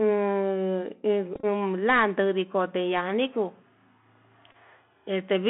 ummm ummm landute kote yaniku este